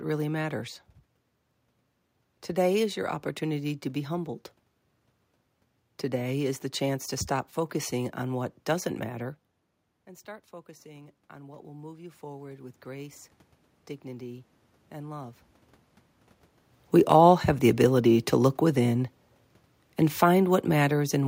really matters. Today is your opportunity to be humbled. Today is the chance to stop focusing on what doesn't matter and start focusing on what will move you forward with grace, dignity, and love. We all have the ability to look within and find what matters and